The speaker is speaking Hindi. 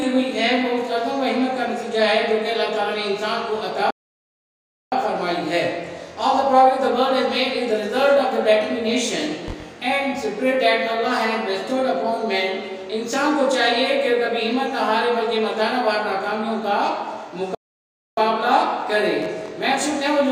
हुई है वो उस अजम व हिम्मत का नतीजा है जो कि अल्लाह ताला ने इंसान को अता फरमाई है All the progress the world has made is the result of the determination and spirit that Allah has bestowed upon man. इंसान को चाहिए कि कभी हिम्मत ना हारे बल्कि मर्दाना वार नाकामियों का मुकाबला करे मैन शुड नेवर